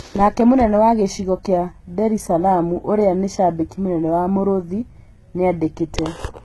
Nake mũnene wa gĩcigo kĩa Nderisalamu ũrĩa nĩ cambĩki mũnene wa Mũrũthi nĩandĩkĩte.